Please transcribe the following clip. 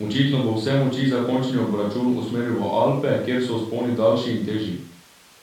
Očitno bo vse moči za končni obračun usmeril v Alpe, kjer so vzponi daljši in težji.